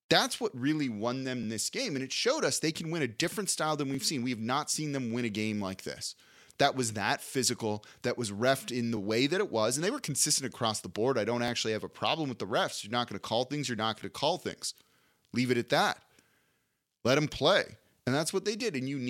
That's what really won them this game. And it showed us they can win a different style than we've seen. We have not seen them win a game like this. That was that physical, that was refed in the way that it was. And they were consistent across the board. I don't actually have a problem with the refs. You're not going to call things, you're not going to call things. Leave it at that. Let them play. And that's what they did. And you